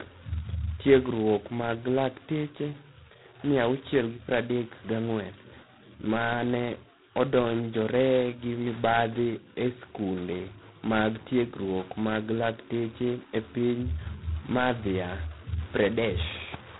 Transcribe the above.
tiegruok mag lakteche 634 ma ni e odonijore gi mibadhi e skunide mag tiegruok mag lakteche e piniy Madhya Pradesh.